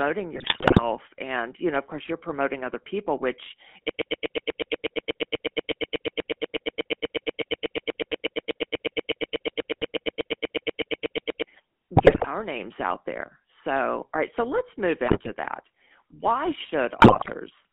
promoting yourself and you know of course you're promoting other people which if get our names out there so all right so let's move into that why should authors